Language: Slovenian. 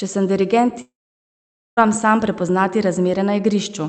Če sem dirigent moram sam prepoznati razmere na igrišču.